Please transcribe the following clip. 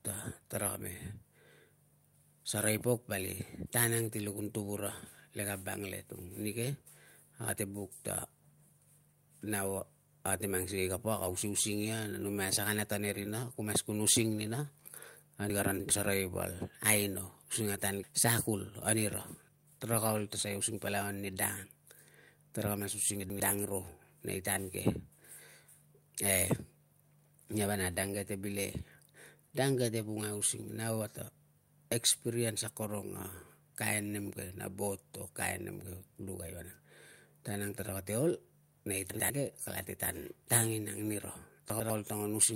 ta taraka me sarai pok vali tan ang si lukun tuvura le kabangle tung nike ate buk ta nau ate mang sikei kapa naka usiusing ia na numai a saka nat an e rina ku mas kun using nina anti karan sarai val aino using a tan sakol anira. Taraka ol ta suai using palau ani dang ang, taraka using ani dang ro nei tan ke. E, ninia vanang na dang ke kate bile. Dang ke kate vunga using nau, ata experience akorong a kain nem ke na bot o kain nem ke pulukai vanang. Tan ang tara kate ol nei tan ke, kalate tan tangin anira. Tara ka ol ta ngon using